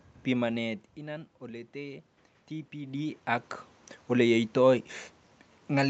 pimanet, inan oletee TPD ak oleyotoi